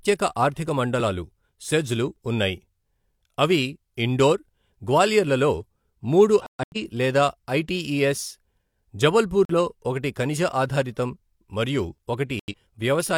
ప్రత్యేక ఆర్థిక మండలాలు, సెజ్ లు ఉన్నాయి, అవి ఇండోర్, గ్వాలియర్లలో మూడు లేదా ఐటిఇఎస్, జబల్పూర్లో ఒకటి ఖనిజ ఆధారితం మరియు ఒకటి వ్యవసాయ